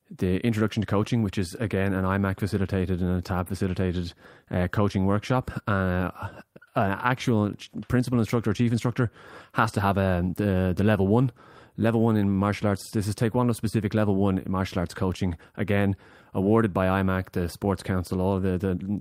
the Introduction to Coaching, which is again an IMAC facilitated and a TAB facilitated uh, coaching workshop. Uh, an actual principal instructor, chief instructor, has to have um, the, the level one. Level one in martial arts. This is Taekwondo specific level one martial arts coaching. Again, awarded by IMAC, the Sports Council, all the, the, the